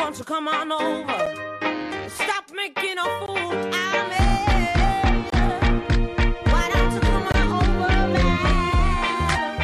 Won't you come on over? Stop making a fool.